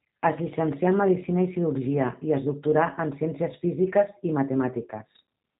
Es llicencià en medicina i cirurgia i es doctorà en ciències físiques i matemàtiques.